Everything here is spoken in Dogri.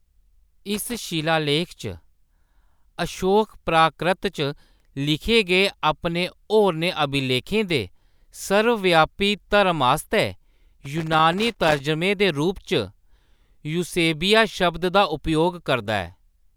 इस शिलालेख च, अशोक प्राक्रत च लिखे गे अपने होरनें अभिलेखें दे सर्वव्यापी 'धरम' आस्तै यूनानी तरजमे दे रूप च यूसेबीया शब्द दा उपयोग करदा ऐ।